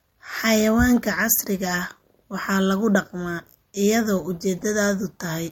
Xayawaanka casriga ah waxaa lagu dhaqmaa iyadoo ujeedadu tahay